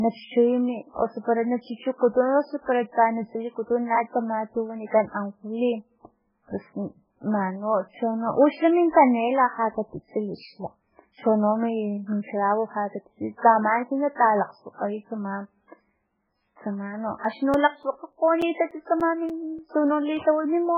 na chuchuy mi osu para na chuchukutun osu tsa na tsilikutuna tsama tu wnaikan ankulim pus man u chono uxla min canela ja katitsilixla, unoxa mim clavo ja katitsilixla tsamanixa natalakgsuakgaya tsama- tsama no axni no nalakgsuakgakgonitats tuno lilhaway mi